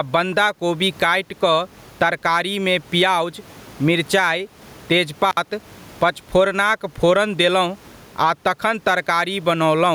बन्धा कोबी काटि कऽ तरकारीमे पिआजु, मिरचाइ, तेजपात, पचफोरनाक फोरन देलहुॅं आ तखन तरकारी बनओलहुँ।